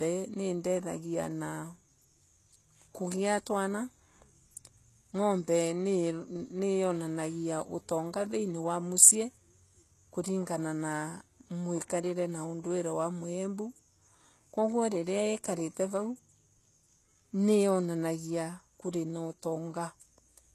nii dethagia na kugia twana na ngombe nionanagia utonga thiini WA musiii. kulingana na mwikarire na undwire wa kiembu ngombe nionanagia wina utonga,